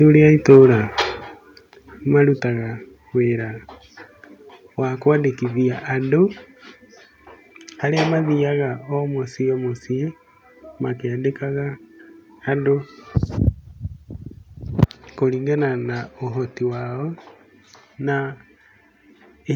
athuri a itũra marutaga wĩra wa kũandĩkithia andũ, arĩa mathiaga o muciĩ o mũciĩ makĩandĩkaga andũ kũringana na ũhoti wao na